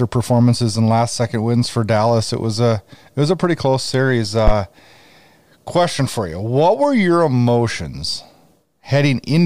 performances and last second wins for Dallas, it was a it was a pretty close series. Uh, question for you: What were your emotions heading into